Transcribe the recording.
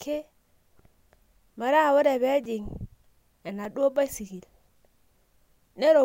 ake metaa ore Ako pee ejig enaduoo baisikili nerorua